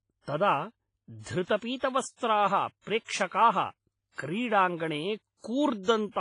तदा धृतपीतवस्त्राः प्रेक्षकाः क्रीडाङ्गणे कूर्दन्तः